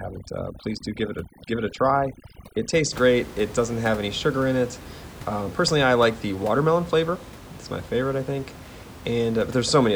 haven't, uh, please do give it a give it a try. It tastes great. It doesn't have any sugar in it. Um, personally, I like the watermelon flavor. It's my favorite, I think. And uh, but there's so many